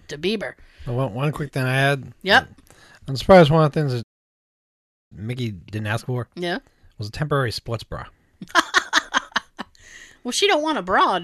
to Bieber. Well, oh, one quick thing I had. Yep. I'm surprised one of the things that Mickey didn't ask for. Yeah. Was a temporary sports bra. well, she don't want a bra,